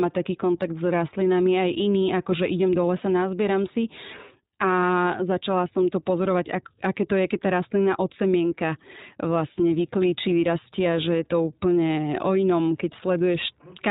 mať taký kontakt s rastlinami aj iný, akože idem do lesa, nazbieram si a začala som to pozorovať, ak, aké to je, keď tá rastlina od semienka vlastne vyklíči, vyrastia, že je to úplne o inom, keď sleduješ